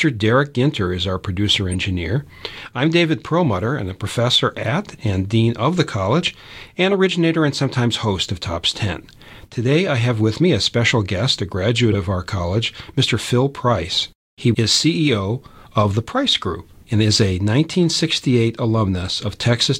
Derek Ginter is our producer engineer. I'm David Perlmutter, and a professor at and dean of the college, and originator and sometimes host of Tops 10. Today I have with me a special guest, a graduate of our college, Mr. Phil Price. He is CEO of the Price Group and is a 1968 alumnus of Texas